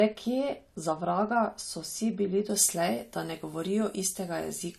Le kje, za vraga, so vsi bili doslej, da ne govorijo istega jezika?